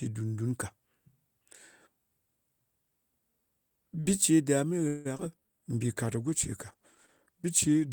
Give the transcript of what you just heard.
bi dung-dung ka. Bije dame ghā kɨ bi kat goce ka bije